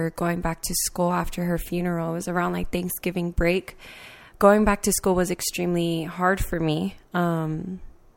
going back to school after her funeral. It was around like Thanksgiving break. Going back to school was extremely hard for me. Um,